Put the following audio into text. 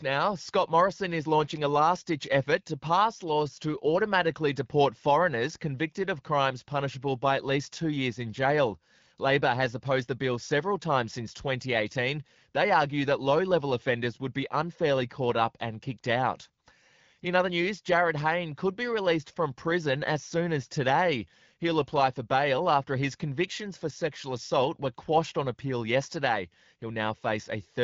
now, Scott Morrison is launching a last ditch effort to pass laws to automatically deport foreigners convicted of crimes punishable by at least two years in jail. Labor has opposed the bill several times since 2018. They argue that low level offenders would be unfairly caught up and kicked out. In other news, Jarryd Hayne could be released from prison as soon as today. He'll apply for bail after his convictions for sexual assault were quashed on appeal yesterday. He'll now face a third